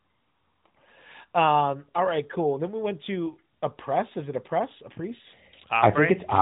Um, all right, cool. Then we went to a press. Is it a press? A priest? I think it's